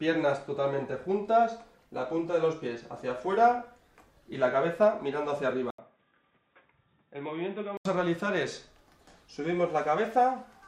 piernas totalmente juntas, la punta de los pies hacia afuera y la cabeza mirando hacia arriba. El movimiento que vamos a realizar es subimos la cabeza,